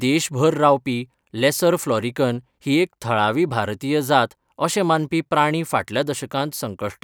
देशभर रावपी lesser florican ही एक थळावी भारतीय जात अशें मानपी प्राणी फाटल्या दशकांत संकश्टांत